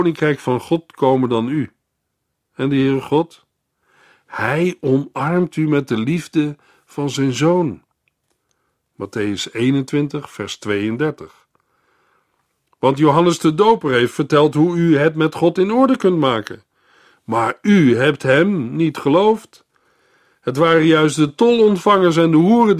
koninkrijk van God komen dan u. En de Heere God hij omarmt u met de liefde van zijn zoon. Matthäus 21, vers 32. Want Johannes de Doper heeft verteld hoe u het met God in orde kunt maken. Maar u hebt hem niet geloofd. Het waren juist de tolontvangers en de hoeren